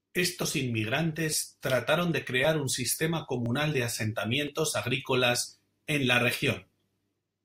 Estos inmigrantes trataron de crear un sistema comunal de asentamientos agrícolas en la región.